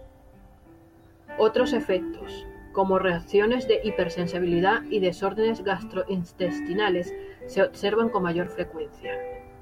Otros efectos, como reacciones de hipersensibilidad y desórdenes gastrointestinales, se observan con mayor frecuencia.